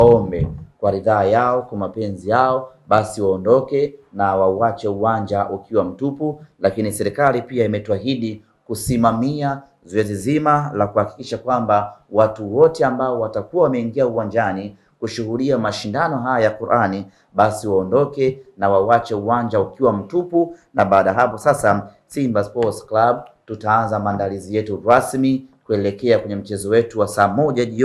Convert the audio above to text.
tuwaombe kwa ridhaa yao, kwa mapenzi yao, basi waondoke na wauache uwanja ukiwa mtupu, lakini serikali pia imetuahidi kusimamia zoezi zima la kuhakikisha kwamba watu wote ambao watakuwa wameingia uwanjani kushuhudia mashindano haya ya Qur'ani basi waondoke na wawache uwanja ukiwa mtupu. Na baada hapo sasa, Simba Sports Club tutaanza maandalizi yetu rasmi kuelekea kwenye mchezo wetu wa saa moja